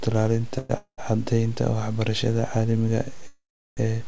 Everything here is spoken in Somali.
la-talinta caddaynta waxbarashada caalamiga ah ee